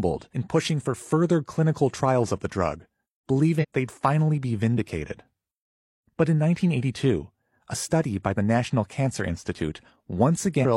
gambled in pushing for further clinical trials of the drug, believing they'd finally be vindicated. But in 1982, a study by the National Cancer Institute once again laetrile